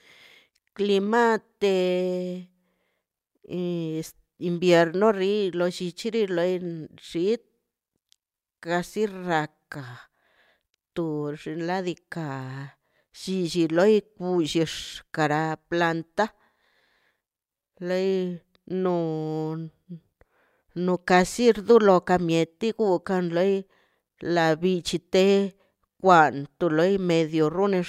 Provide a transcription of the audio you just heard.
Climate invierno rrilo llichilo en xidꞌ kasi rraka to xinladika llichi loi wchox ka na planta lei no nokar lli no kar mieti gok kan loi la bichi te kwan to loi medio rrunno